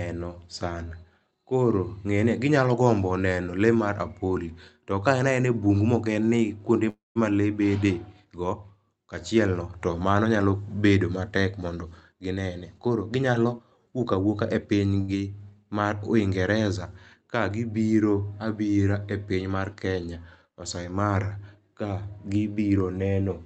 neno sana .Koro ngeni ginyalo gombo neno lee mar apoli to ka en aena e bungu ma ok en kuonde ma lee bede go kaachiel to mano nyalo bedo matek mondo ginene . Koro ginyalo wuok awuoka e piny gi mar uingereza ka gibira bira e pinywa mar kenya masai mara ka gibiro neno